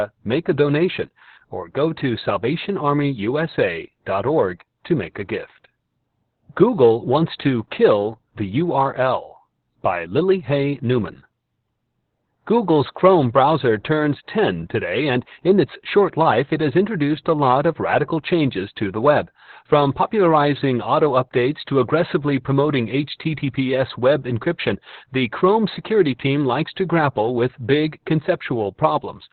make a donation, or go to salvationarmyusa.org to make a gift. Google wants to kill the URL by Lily Hay Newman. Google's Chrome browser turns 10 today, and in its short life, it has introduced a lot of radical changes to the web. From popularizing auto updates to aggressively promoting HTTPS web encryption, the Chrome security team likes to grapple with big conceptual problems.